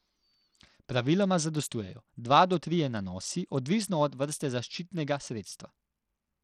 Praviloma zadostujejo dva do trije nanosi, odvisno od vrste zaščitnega sredstva.